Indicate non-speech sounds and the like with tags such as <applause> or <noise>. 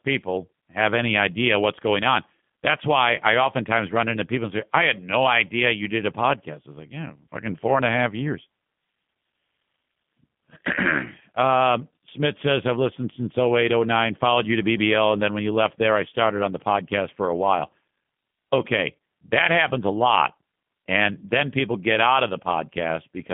people have any idea what's going on. That's why I oftentimes run into people and say, I had no idea you did a podcast. It's like, yeah, fucking four and a half years. <clears throat> Um, Smith says, I've listened since 08, 09, followed you to BBL. And then when you left there, I started on the podcast for a while. Okay. That happens a lot. And then people get out of the podcast